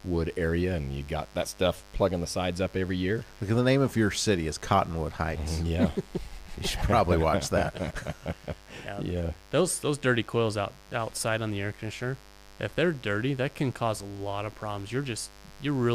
wood area and you got that stuff plugging the sides up every year. Because the name of your city is Cottonwood Heights. Mm, yeah. you should probably watch that. yeah, yeah. Those those dirty coils out outside on the air conditioner, if they're dirty, that can cause a lot of problems. You're just you're really